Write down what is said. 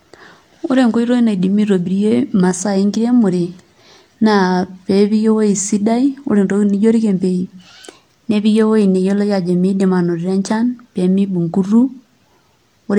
ore enkoitoi naidimi aitobirie imasaa enkiremore naa peepiki ewuei sidai, ore entoki naaijo orkembei nepiki ewuei neyioloi ajo meidim aanotito enchan peemibung kutu, ore